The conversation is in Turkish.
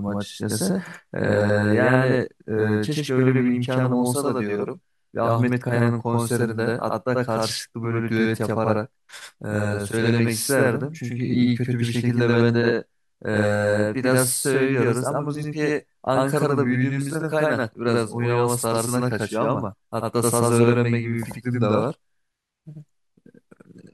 açıkçası. E, yani e, keşke öyle bir imkanım olsa da diyorum. Ve Ahmet Kaya'nın konserinde hatta karşılıklı böyle düet yaparak e, söylemek isterdim. Çünkü iyi kötü bir şekilde ben de e, biraz söylüyoruz ama bizimki Ankara'da büyüdüğümüzden kaynaklı biraz oynaması tarzına kaçıyor ama hatta saz öğrenme gibi bir fikrim de var.